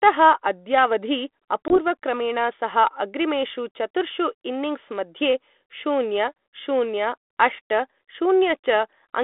ततः अद्यावधि अपूर्वक्रमेण सः अग्रिमेषु चतुर्षु इन्निङ्ग्स् मध्ये शून्य, शून्य, अष्ट, शून्यच